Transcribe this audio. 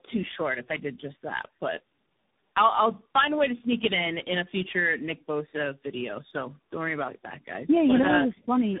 too short if I did just that. But I'll, I'll find a way to sneak it in in a future Nick Bosa video. So don't worry about that, guys. Yeah, but, you know uh, it was funny.